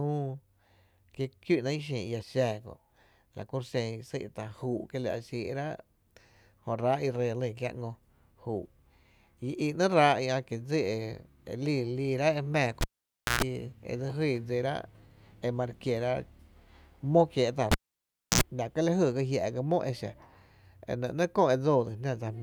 núu kí kiünáá’ i xin iáá’ xaa kö’ la kuro’ xen i Sý’tá’ juu’, kila’ xii’ráá’ jö ráá’ i ree lyn kiä’ ngö, juu’ i i ‘néé’ ráá’ i ä’ kie’ dsí e líírá’ e ä’ kie’ jmⱥⱥ ko lii edse jyy dsíraa’ ma re kieráá’ mó kiee’ tá’ la ka la jy ga jia’ ga mó e xa, e nɇ néé’ köö e dsoo dsín jná dsa